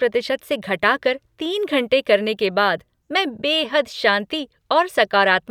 प्रतिशत से घटाकर तीन घंटे करने के बाद मैं बेहद शांति और सकारात्मकता